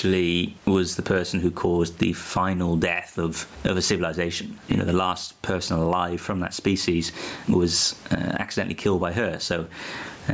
actually was the person who caused the final death of, of a civilization. You know, the last person alive from that species was uh, accidentally killed by her. So